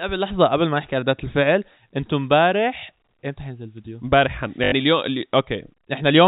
قبل لحظه قبل ما نحكي ردات الفعل انتم امبارح امتى حينزل الفيديو؟ امبارح يعني اليوم اللي... اوكي احنا اليوم